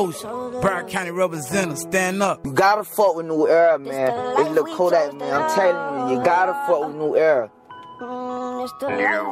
Broward County representative, stand up. You gotta fuck with New Era, man. It look Lil at me. I'm telling you, you gotta fuck with New Era. Mm, it's the life